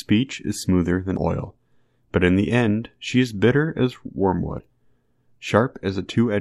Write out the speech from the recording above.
speech is smoother than oil. But in the end, she is bitter as wormwood, sharp as a two